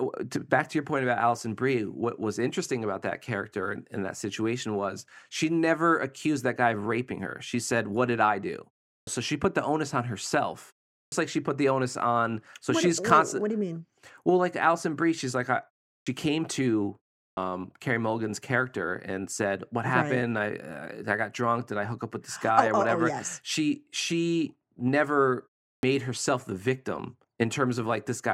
to, back to your point about Alison Brie, what was interesting about that character and, that situation was she never accused that guy of raping her. She said, "What did I do?" You so she put the onus on herself, just like she put the onus on. So what she's constantly. What do you mean? Well, like Alison Brie, she's like I, she came to um, Carey Mulligan's character and said, "What happened? Right. I uh, I got drunk. Did I hook up with this oh, guy oh, or oh, whatever?" Oh, yes. She she never made herself the victim in terms of like this guy